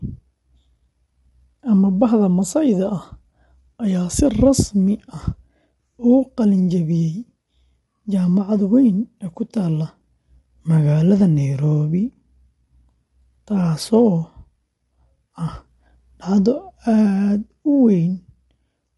ah ayaa si rasmi ah uga qalin jabiyay jaamacad weyn oo ku taalla magaalada Nairobi, taasoo ah dhacdo aad u weyn